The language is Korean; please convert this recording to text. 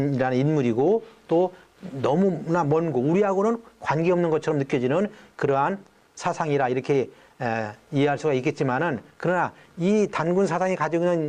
단군이라는 인물이고 또 너무나 먼 곳, 우리하고는 관계없는 것처럼 느껴지는 그러한 사상이라 이렇게 에, 이해할 수가 있겠지만은 그러나 이 단군 사상이 가지고 있는